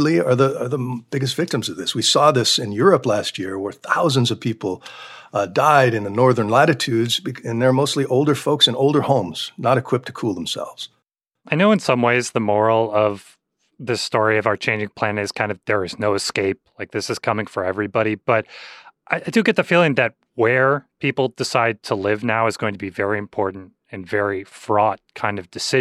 are the, are the biggest victims of this. We saw this in Europe last year where thousands of people uh, died in the northern latitudes, and they're mostly older folks in older homes, not equipped to cool themselves. I know in some ways the moral of this story of our changing planet is kind of there is no escape. Like this is coming for everybody. But I, I do get the feeling that where people decide to live now is going to be very important and very fraught kind of decision.